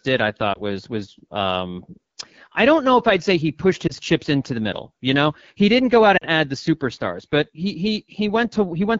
did, I thought was was um, I don't know if I'd say he pushed his chips into the middle. You know, he didn't go out and add the superstars, but he he he went to he went